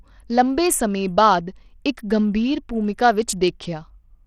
ਲੰਬੇ ਸਮੇਂ ਬਾਅਦ ਇੱਕ ਗੰਭੀਰ ਭੂਮਿਕਾ ਵਿੱਚ ਦੇਖਿਆ।